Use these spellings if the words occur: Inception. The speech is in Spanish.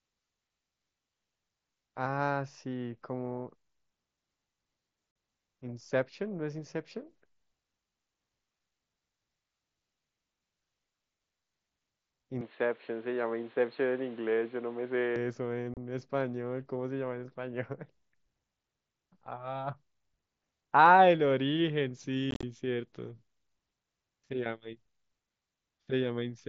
ah, sí, como. Inception, ¿no es Inception? Inception, se llama Inception en inglés. Yo no me sé eso en español. ¿Cómo se llama en español? Ah. Ah, el origen, sí, cierto. Se llama, se llama